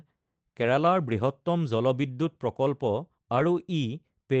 কেৰালাৰ বৃহত্তম জলবিদ্যুৎ প্ৰকল্প আৰু ই